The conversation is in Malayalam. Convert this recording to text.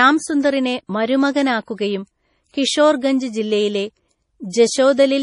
രാംസുന്ദറിനെ മരുമകനാക്കുകയും കിഷോർഗഞ്ച് ജില്ലയിലെ ജശോദലിൽ